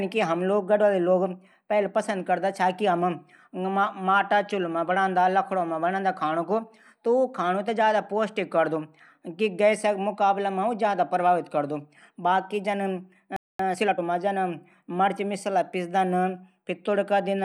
जनकि हम गढवाली लोग पैली माटा चुलू मा बणादा छाई त ऊ खाणू थै ज्यादा पौष्टिक करदू। कि गैस मुकाबला मा ज्यादा प्रभावित करदू। बाकी जन सिलटू मा जन मर्च मसला पिसदन तुडका दींदन